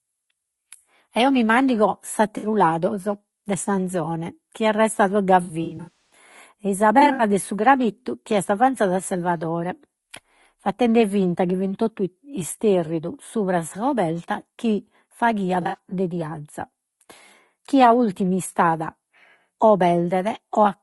Eo mi mandigo s'atteru lados de s'anzone, chi est restadu a Gavinu, ei sa perra de su crabittu chi est avanzada a Salvadore, fattende finta chi isterridu subra sa coberta chi faghiat de tiaza. Chie a ultimu istat o perdet o